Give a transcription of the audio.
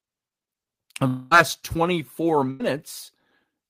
of last 24 minutes,